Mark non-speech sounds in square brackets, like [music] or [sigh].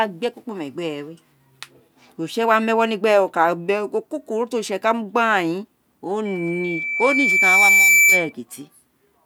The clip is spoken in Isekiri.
gbé ekpikpomẹ gbẹrẹ wé [noise] oritse wa mu ewọ ni gbẹrẹ wo ka bé ẹkokoro ti oritsẹ ka mu gbẹ aghaw [hesitation] di o ni, o ni ju ti a wa mo mu gbẹrẹ kuti,